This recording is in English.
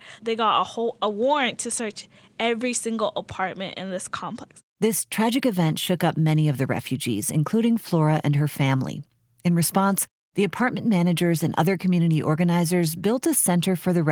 They got a whole a warrant to search every single apartment in this complex. This tragic event shook up many of the refugees, including Flora and her family. In response, the apartment managers and other community organizers built a center for the